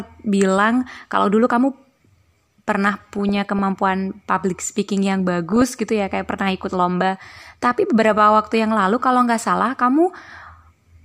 bilang kalau dulu kamu pernah punya kemampuan public speaking yang bagus gitu ya kayak pernah ikut lomba tapi beberapa waktu yang lalu kalau nggak salah kamu